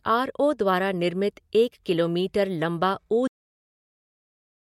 are O द्वारा निर्मित एक किलोमीटर लम्बा ऊझ लम्बा